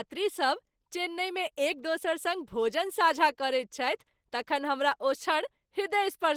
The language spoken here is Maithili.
यात्रीसभ चेन्नईमे एक दोसर सङ्ग भोजन साझा करैत छथि तखन हमरा ओ क्षण हृदयस्पर्शी